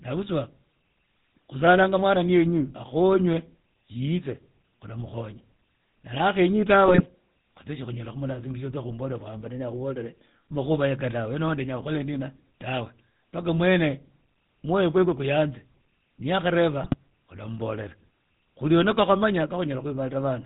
na butsa khusalanga mwana ni yenyi akhonywe yitse khulamkhonya na akhenyi tawe si khunyala khu mlazimisha ndnya khubolele amakhuba kene yakha tawe mpaka mwene mwoyo khwekhwe khuyanze ni ya khaleba khulambolela khulio na bakhwa manya kha banyala khwebala bana